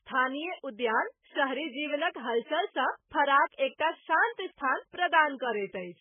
स्थानीय उद्यान शहरी जीवनक हलचलसँ फराक एकटा शान्त स्थान प्रदान करैत अछि।